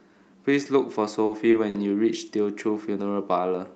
please look for Sophie when you reach Teochew Funeral Parlour